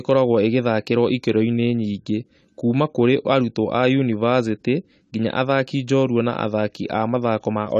ĩkoragwo igĩthakĩrwo ikĩ ro-inĩ nyingĩ, kuuma kũrĩ arutwo a yunivasĩtĩ nginya athaki njorua na athaki a mathako ma